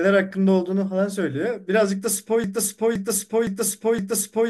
hakkında olduğunu falan söylüyor. Birazcık da spoiler